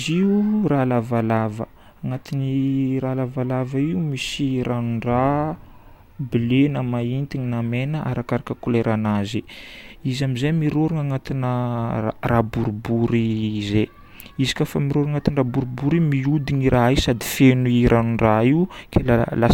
Izy io raha lavalava. Agnatin'io raha lavalava io misy ranon-draha bleu na mahinty na mena, arakaraka couleurnazy. Izy amin'izay miroro agnatina raha boribory izay. Izy koafa miroro agnatin-draha boribory igny mihodigna raha io sady feno ranon-draha io, lasa